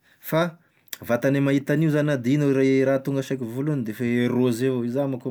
fa vantagne mahita an'io zany ah de ina hoy rah- raha tonga ansaiko voalohany defa e raozy avao, izà manko